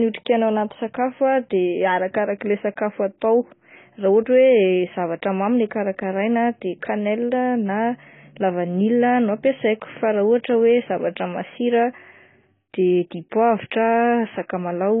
ny otrikaina ao anaty sakafo ah de arakarak'ilay sakafo atao, raha ohatra hoe zavatra mamy ilay karakaraina de kanelina na lavanila no ampiasaiko, fa raha ohatra hoe zavatra masira de dipoavitra, sakamalaho,